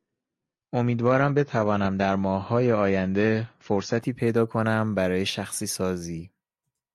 امیدوارم بتوانم در ماههای آینده فرصتی پیدا کنم برای شخصیسازی